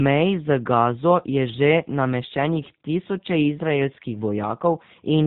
meji z Gazo je že nameščenih tisoče izraelskih vojakov in